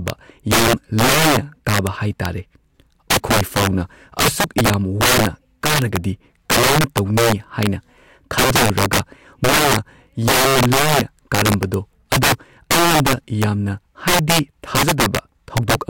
ꯌꯥꯝ ꯂꯥꯏꯅ ꯀꯥꯕ ꯍꯥꯏ ꯇꯥꯔꯦ ꯑꯩꯈꯣꯏꯐꯥꯎꯅ ꯑꯁꯨꯛ ꯌꯥꯝ ꯋꯥꯅ ꯀꯥꯔꯒꯗꯤ ꯀꯃꯥꯏꯅ ꯇꯧꯅꯤ ꯍꯥꯢꯅ ꯈꯟꯖꯔꯨꯔꯒ ꯃꯣꯏꯅ ꯌꯥꯝ ꯂꯥꯏꯅ ꯀꯥꯔꯝꯕꯗꯣ ꯑꯗꯣ ꯑꯩꯉꯣꯟꯗ ꯌꯥꯝꯅ ꯍꯥꯏꯗꯤ ꯊꯥꯖꯗꯕ ꯊꯧꯗꯣꯛ